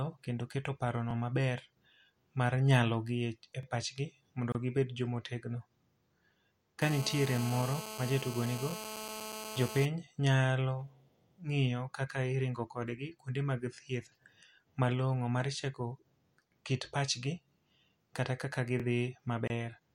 Kendo kero paro no maber mar nyalo gi e pachgi mondo gibed joma otegno. Ka nitie gimoro ma jatugo nigo, jopiny nyalo ngíyo kaka iringo kodgi kuondwe mag thieth, malongó mar cheko kit pachgi, kata kaka gidhi maber.